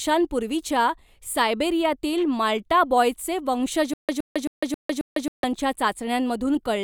वर्षांपूर्वीच्या सायबेरियातील माल्टा बॉयचे वंशज जनुकांच्या चाचण्यांमधून